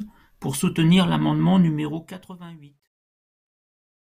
pour soutenir l’amendement numéro quatre-vingt-huit.